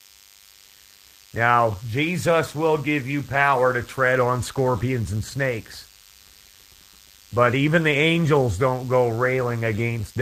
Now, Jesus will give you power to tread on scorpions and snakes. But even the angels don't go railing against